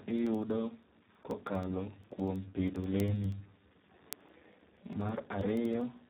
iyudo ka okalo kuom pidho lee ni, mar ariyo